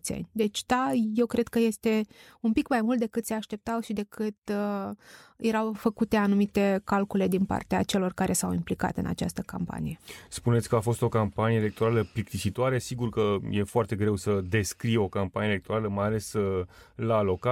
Deci, da, eu cred că este un pic mai mult decât se așteptau și decât uh, erau făcute anumite calcule din partea celor care s-au implicat în această campanie. Spuneți că a fost o campanie electorală plictisitoare. Sigur că e foarte greu să descrie o campanie electorală, mai ales uh, la locale.